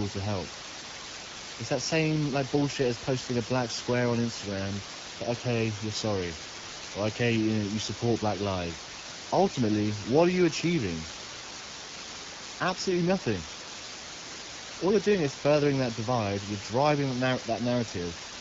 to help. It's that same like bullshit as posting a black square on Instagram. It's like, okay, you're sorry, or okay, you, know, you support Black Lives. Ultimately, what are you achieving? Absolutely nothing. All you're doing is furthering that divide. You're driving that nar- that narrative